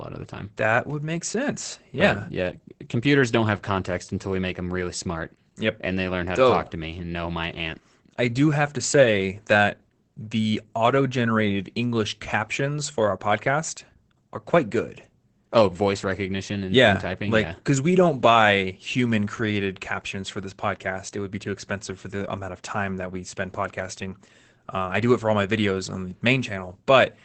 lot of the time. That would make sense. Yeah. But yeah. Computers don't have context until we make them really smart. Yep. And they learn how to talk to me and know my aunt. I do have to say that the auto generated English captions for our podcast are quite good. Oh, voice recognition and, yeah, and typing. Like, because we don't buy human created captions for this podcast. It would be too expensive for the amount of time that we spend podcasting. Uh, I do it for all my videos on the main channel, but